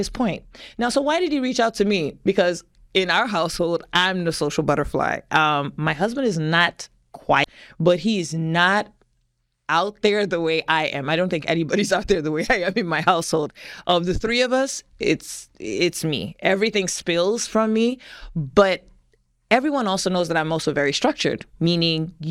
his point. Now, so why did he reach out to me? Because in our household, I'm the social butterfly. Um, my husband is not quiet, but he's not out there the way I am. I don't think anybody's out there the way I am in my household. Of the three of us, it's it's me. Everything spills from me, but everyone also knows that I'm also very structured, meaning